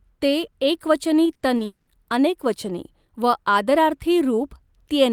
ते एकवचनी तनीऽऽ अनेकवचनी व आदरार्थी रूप त्येनी.